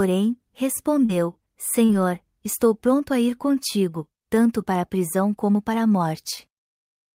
porém, respondeu: Senhor, estou pronto a ir contigo, tanto para a prisão como para a morte.